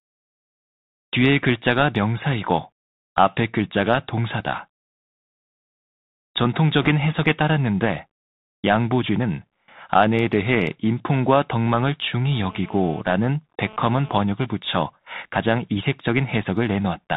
뒤의 글자가 명사이고 앞에 글자가 동사다. 전통적인 해석에 따랐는데 양보주는 아내에 대해 인품과 덕망을 중히 여기고 라는 베컴은 번역을 붙여 가장 이색적인 해석을 내놓았다.